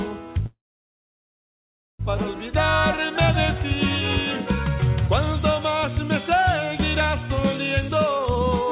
para olvidar?